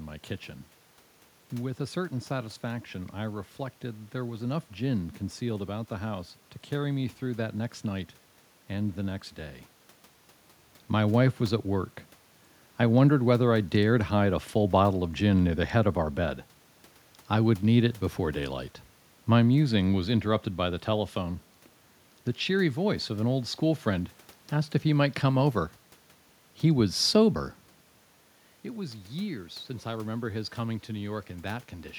my kitchen with a certain satisfaction, I reflected there was enough gin concealed about the house to carry me through that next night and the next day. My wife was at work. I wondered whether I dared hide a full bottle of gin near the head of our bed. I would need it before daylight. My musing was interrupted by the telephone. The cheery voice of an old school friend asked if he might come over. He was sober, it was years since I remember his coming to New York in that condition.